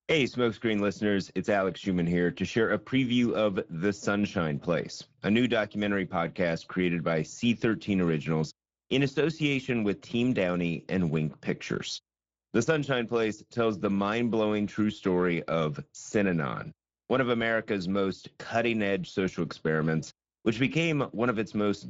Hey, Smokescreen listeners, it's Alex Schuman here to share a preview of The Sunshine Place, a new documentary podcast created by C13 Originals in association with Team Downey and Wink Pictures. The Sunshine Place tells the mind blowing true story of Synanon, one of America's most cutting edge social experiments, which became one of its most